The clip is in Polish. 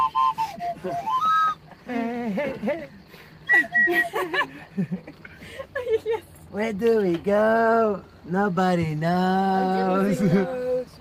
Where do we go? Nobody knows.